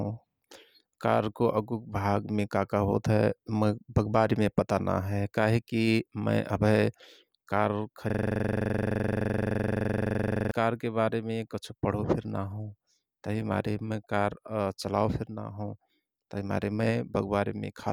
हओं । कारको अग्गुक भागमे का–का होत हयं मय बक बारेमे पता ना हय । काहे कि मय अभय कार खरिदो कारके बारेमे कछु पढो फिर ना हओं । तहिमारे मय कार चलाओ फिर ना हओं तहिमारे बकबारेमे